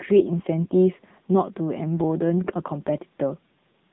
create incentives not to embolden a competitor